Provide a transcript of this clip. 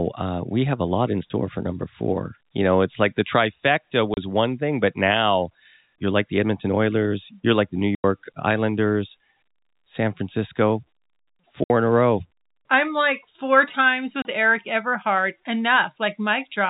uh, we have a lot in store for number four. You know, it's like the trifecta was one thing, but now you're like the Edmonton Oilers, you're like the New York Islanders, San Francisco, four in a row. I'm like four times with Erik Everhard. Enough, like mic drop.